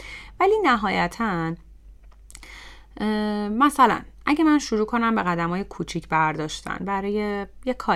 ولی نهایتاً مثلا اگه من شروع کنم به قدم های کوچیک برداشتن برای یه کاری